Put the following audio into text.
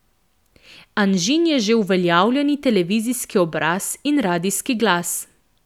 Anžin je že uveljavljeni televizijski obraz in radijski glas.